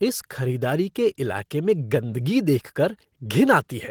इस खरीदारी के इलाके में गंदगी देख कर घिन आती है।